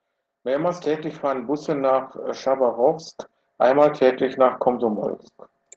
Mehrmals täglich fahren Busse nach Chabarowsk, einmal täglich nach Komsomolsk.